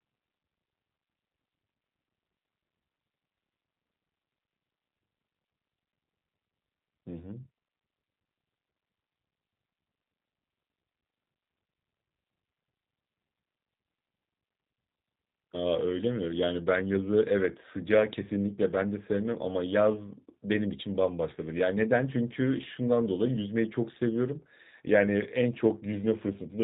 Hı hı. Aa, öyle mi? Yani ben yazı evet sıcağı kesinlikle ben de sevmem ama yaz benim için bambaşkadır. Yani neden? Çünkü şundan dolayı yüzmeyi çok seviyorum. Yani en çok yüzme fırsatı da